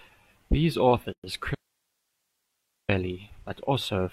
These authors Machiavelli, but also